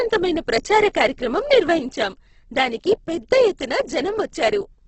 విజయవంతమైన ప్రచార కార్యక్రమం నిర్వహించాం, దానికి పెద్ద ఎత్తున జనం వచ్చారు.